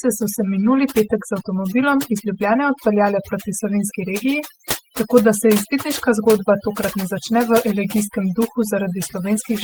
so se minuli petek z avtomobilom iz Ljubljane odpeljale proti savinjski regiji, tako da se izvidniška zgodba tokrat ne začne v elegijskem duhu zaradi slovenskih